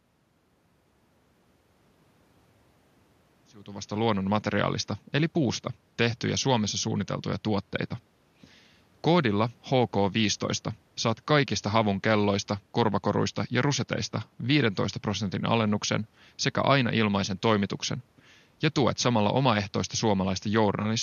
Havu on suomalainen perheyritys, joka myy uusiutuvasta luonnonmateriaalista, eli puusta, tehtyjä Suomessa suunniteltuja tuotteita. Koodilla HK15 saat kaikista havun kelloista, korvakoruista ja ruseteista 15 prosentin alennuksen sekä aina ilmaisen toimituksen – ja tuet samalla omaehtoista suomalaista journalismia.